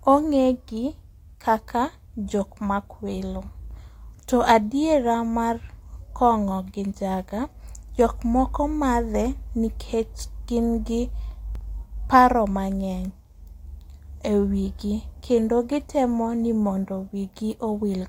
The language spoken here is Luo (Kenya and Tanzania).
ong'egi kaka jok makwelo, to adiera mar kong'o gi njaga, jok moko madhe nikech gin gi paro mang'eny e wi gi kendo gitemo ni mondo wigi owil